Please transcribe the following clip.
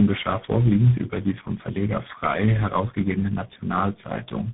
geschah vorwiegend über die vom Verleger Frey herausgegebene National-Zeitung.